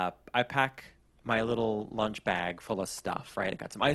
I pack my little lunch bag full of stuff, right? I got some ice